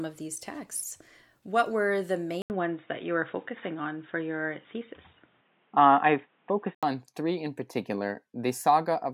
of these texts. What were the main ones that you were focusing on for your thesis? Uh, I've focused on three in particular the Saga of